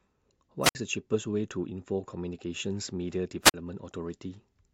What IS The cheapest Way to Info Communications Media Development Authority